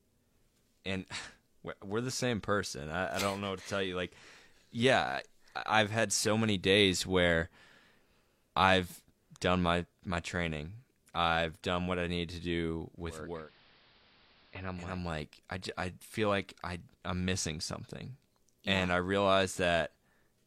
and we're the same person. I, I don't know what to tell you. Like, yeah, I've had so many days where I've done my my training. I've done what I need to do with work and I'm like, I, I feel like I, I'm missing something. Yeah. And I realized that